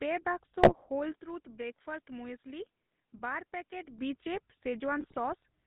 ᱯᱮ ᱵᱟᱠᱥᱚ whole truth breakfast muesli, ᱵᱟᱨ ᱯᱮᱠᱮᱴ ᱵᱤᱪᱮᱯᱷ ᱥᱮᱡᱣᱟᱱ ᱥᱚᱥ